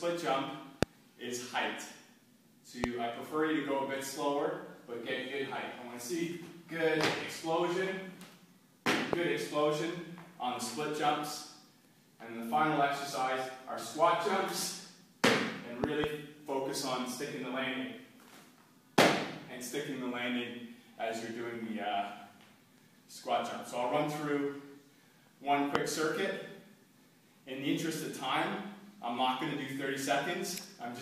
split jump is height. So you, I prefer you to go a bit slower, but get good height. I want to see good explosion, good explosion on the split jumps. And the final exercise are squat jumps and really focus on sticking the landing and sticking the landing as you're doing the uh, squat jump. So I'll run through one quick circuit. In the interest of time, I'm not going to do 30 seconds. I'm